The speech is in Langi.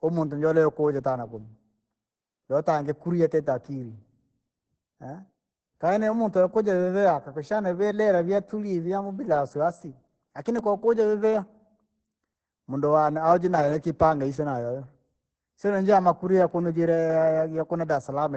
uhu muntu nijoole yoohuja ntanha nakunuuu, dee utange kuni yatitee akiri, kaane muntu yoo kuja vyaviha ukashana vii yalire vii yootulia bila na wasi waasi. Lakini koo wookuja vyavilia. Munduu waane ahuu jeiyo nakipanga iso yoyo, sijaaya makuia kunno jelee ja kuno dasalama